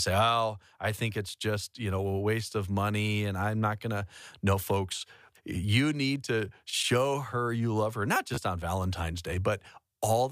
say, "Oh, I think it's just, you know, a waste of money and I'm not going to No, folks, you need to show her you love her, not just on Valentine's Day, but all the